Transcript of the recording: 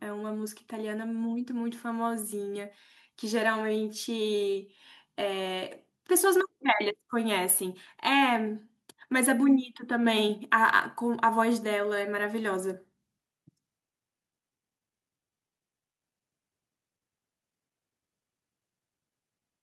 é uma música italiana muito, muito famosinha, que geralmente é, pessoas mais velhas conhecem. É, mas é bonito também, a, a, com- a voz dela é maravilhosa.